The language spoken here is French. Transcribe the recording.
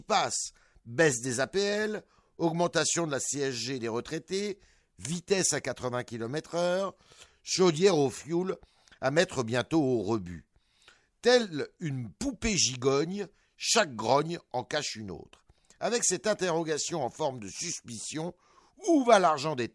passe. Baisse des APL, augmentation de la CSG des retraités, vitesse à 80 km h chaudière au fioul à mettre bientôt au rebut. Telle une poupée gigogne, chaque grogne en cache une autre avec cette interrogation en forme de suspicion Où va l'argent des